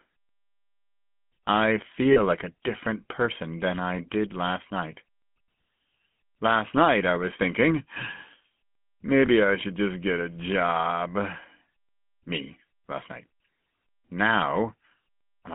I feel like a different person than I did last night. Last night I was thinking, maybe I should just get a job. Me, last night. Now I'm